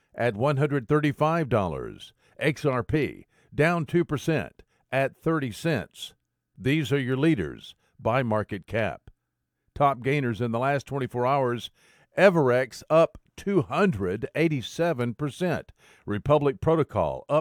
at $135. XRP down 2% at 30 cents. These are your leaders by market cap. Top gainers in the last 24 hours Everex up 287%. Republic Protocol up